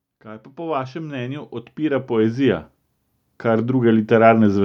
Kaj pa po vašem mnenju odpira poezija, kar druge literarne